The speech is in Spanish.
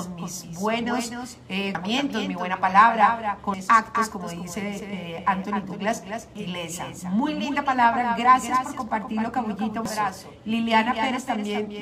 con mis buenos eh, comportamientos, mi buena palabra, con actos, como dice eh, Anthony Douglas, gentileza. Muy linda palabra. Gracias por compartirlo, Cabullita. Un abrazo. Liliana Pérez también,